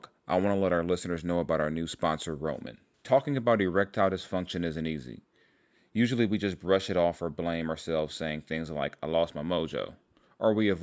I want to let our listeners know about our new sponsor, Roman. Talking about erectile dysfunction isn't easy. Usually we just brush it off or blame ourselves, saying things like, I lost my mojo. Or we